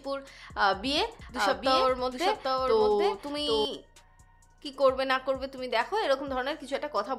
টিপুর বিয়ে দু সপ্তাহর মধ্যে তো তুমি কি করবে না করবে তুমি দেখো এরকম ধরনের কিছু একটা কথা